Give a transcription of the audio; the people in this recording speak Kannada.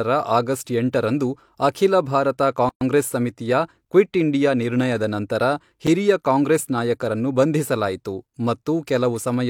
ಆಗಸ್ಟ್ ಎಂಟರಂದು ಅಖಿಲ ಭಾರತ ಕಾಂಗ್ರೆಸ್ ಸಮಿತಿಯ ಕ್ವಿಟ್ ಇಂಡಿಯಾ ನಿರ್ಣಯದ ನಂತರ, ಹಿರಿಯ ಕಾಂಗ್ರೆಸ್ ನಾಯಕರನ್ನು ಬಂಧಿಸಲಾಯಿತು ಮತ್ತು ಕೆಲವು